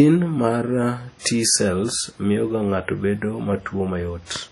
tin mar T cells miyoga ng'ato bedo matuwo mayot